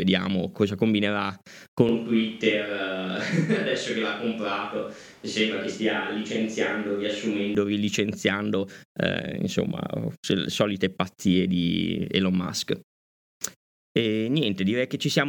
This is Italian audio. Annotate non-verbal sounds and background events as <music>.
vediamo cosa combinerà con Twitter eh, <laughs> adesso che l'ha comprato, mi sembra che stia licenziando, riassumendo, rilicenziando, eh, insomma le solite pazzie di Elon Musk. E niente, direi che ci siamo